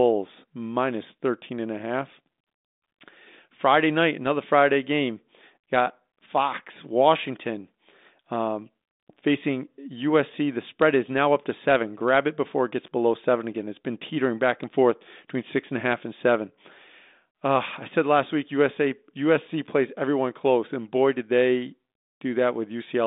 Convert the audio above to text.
Bulls minus 13 and a half. Friday night, another Friday game. Got Fox, Washington. Um, facing USC. The spread is now up to seven. Grab it before it gets below seven again. It's been teetering back and forth between six and a half and seven. Uh, I said last week USA USC plays everyone close, and boy did they do that with